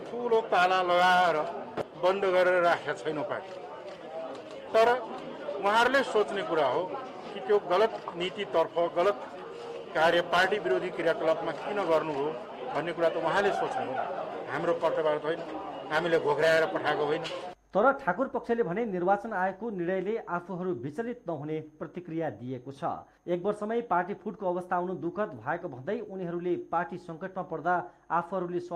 ठुलो ताला लगाएर बन्द गरेर राखेका छैनौँ पार्टी तर उहाँहरूले सोच्ने कुरा हो कि त्यो गलत नीतितर्फ गलत कार्य पार्टी विरोधी क्रियाकलापमा किन गर्नु हो भन्ने कुरा त उहाँले सोच्नु हो हाम्रो कर्तव्य होइन हामीले घोक्राएर पठाएको होइन तर ठाकुर पक्षले भने निर्वाचन आयोगको निर्णयले आफूहरू विचलित नहुने प्रतिक्रिया दिएको छ एक वर्षमै पार्टी फुटको अवस्था आउनु दुःखद भएको भन्दै उनीहरूले पार्टी सङ्कटमा पर्दा आफूहरूले